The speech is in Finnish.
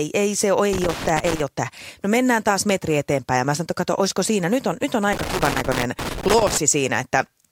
ei, ei, se ei ole tämä, ei ole tämä. No mennään taas metri eteenpäin ja mä sanon, että kato, olisiko siinä, nyt on, nyt on aika kivan näköinen loossi siinä, että